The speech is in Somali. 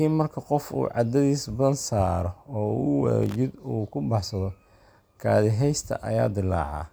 marka qof uu cadaadis badan saaro oo uu waayo jid uu ku baxsado, kaadiheysta ayaa dilaaca.